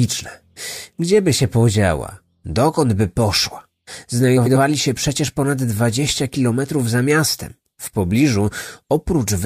Gdzie by się podziała? Dokąd by poszła? Znajdowali się przecież ponad 20 kilometrów za miastem. W pobliżu, oprócz